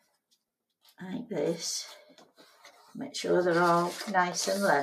like this. Make sure they're all nice and